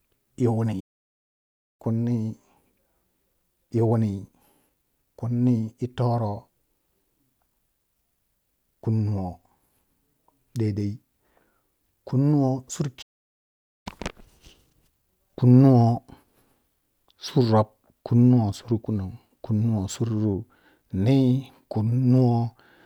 yi wuni, kunni yi wuni, kunni yi toro, kunnuwo daidai, kunnuwo sur kunnuwo sur rop, kunnuwo sur kunon, kunnuwo sur nii, kunno